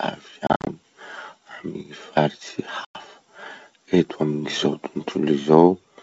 avy any amy faritsy hafa eto amin'izao tontolo izao